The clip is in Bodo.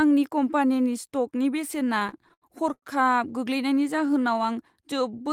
आंनि कम्पानिनि स्ट'कनि बेसेना हर्खाब गोग्लैनायनि जाहोनाव आं जोबोद